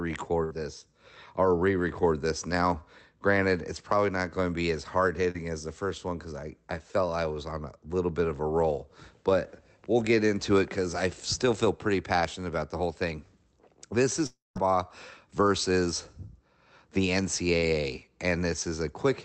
record this or re record this. Now, granted, it's probably not going to be as hard hitting as the first one because I, I felt I was on a little bit of a roll. But we'll get into it because I still feel pretty passionate about the whole thing. This is Harbaugh versus the NCAA, and this is a quick